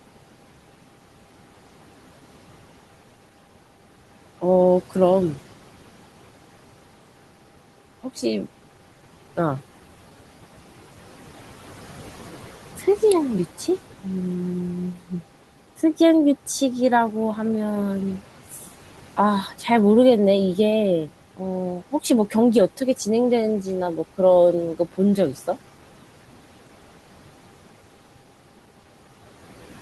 어, 그럼 혹시, 아, 특이한 규칙? 음, 특이한 규칙이라고 하면, 아, 잘 모르겠네. 이게, 어, 혹시 뭐 경기 어떻게 진행되는지나 뭐 그런 거 본 적 있어?